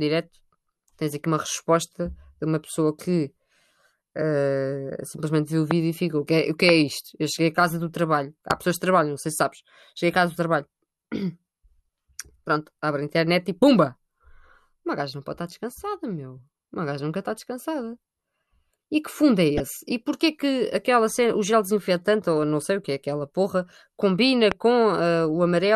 direto. Tens aqui uma resposta de uma pessoa que Uh, simplesmente vi o vídeo e fico, o que, é, o que é isto? Eu cheguei a casa do trabalho. Há pessoas que trabalham, não sei se sabes. Cheguei a casa do trabalho. Pronto, abre a internet e pumba! Uma gaja não pode estar descansada, meu. Uma gaja nunca está descansada. E que fundo é esse? E porquê que aquela o gel desinfetante, ou não sei o que é aquela porra, combina com uh, o amarelo